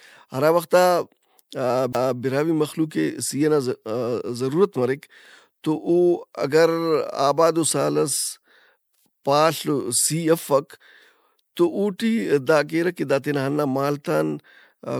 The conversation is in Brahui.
ہرا وخت آ براہوئی مخلوق ئے سِی ئنا ضہ- ضرورت مریک تو او اگرآبادو سالس پاڷ و سِی افک تو اوٹی دا کیرہ کہ دا تینا ہنّا مالت ان